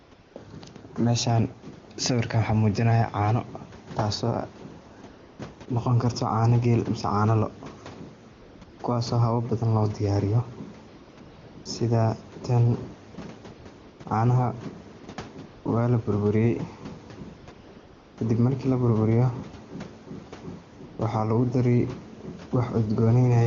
Meshan sawirkan waxa mujinaya caano taas oo noqon karto caano geel mse caano lo kuwas oo xawab badan lodiyarin karo sida tan canaxa wala burburiye kadib marki la burburiyo waxa lagu dari wax udgoneynayo